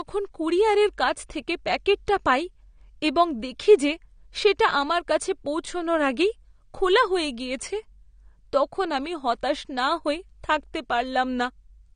যখন কুরিয়ারের কাছ থেকে প্যাকেটটা পাই এবং দেখি যে সেটা আমার কাছে পৌঁছানোর আগেই খোলা হয়ে গিয়েছে, তখন আমি হতাশ না হয়ে থাকতে পারলাম না।